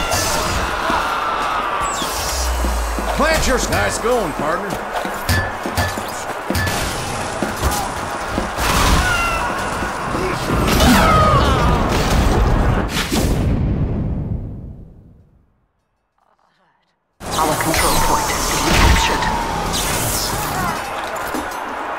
Plant your... Nice going, partner.